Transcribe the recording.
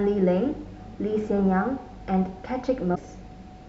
Lee Leng Lee Hsien Yang and Catchick Moses